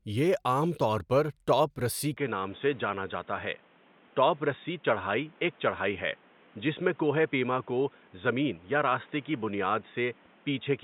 یہ عام طور پر ٹاپ رسی کے نام سے جانا جاتا ہے۔ ٹاپ رسی چڑھائی ایک چڑھائی ہے جس میں کوہ پیما کو زمین یا راستے کی بنیاد سے پیچھے